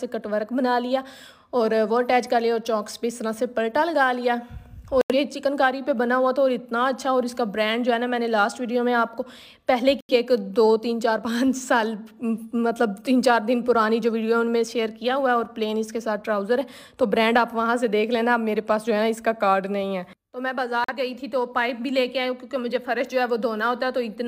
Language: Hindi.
से कटवर्क बना लिया और वो अटैच कर लिया और चौकस पर इस तरह से पलटा लगा लिया और ये चिकनकारी पे बना हुआ था और इतना अच्छा और इसका ब्रांड जो है ना मैंने लास्ट वीडियो में आपको पहले एक दो तीन चार पाँच साल मतलब तीन चार दिन पुरानी जो वीडियो उनमें शेयर किया हुआ है और प्लेन इसके साथ ट्राउज़र है तो ब्रांड आप वहाँ से देख लेना आप मेरे पास जो है ना इसका कार्ड नहीं है तो मैं बाज़ार गई थी तो पाइप भी लेके आई क्योंकि मुझे फ़र्श जो है वो धोना होता है तो इतना